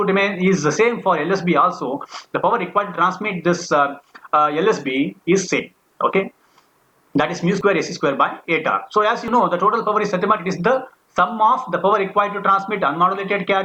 remain is the same for LSB also the power required to transmit this uh, uh, LSB is same okay. That is mu square AC square by 8R. So as you know the total power is nothing but it is the sum of the power required to transmit unmodulated